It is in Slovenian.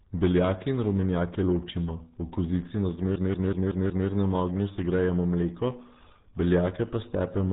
Beljake in rumenjake ločimo, v kozici na zmernem ognju segrejemo mleko, beljake pa stepemo